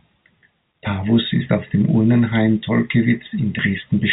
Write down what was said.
Parvus ist auf dem Urnenhain Tolkewitz in Dresden